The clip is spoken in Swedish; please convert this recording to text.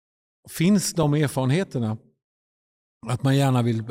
finns de erfarenheterna, att man gärna vill